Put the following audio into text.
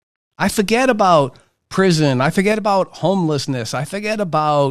I forget about prison. I forget about homelessness. I forget about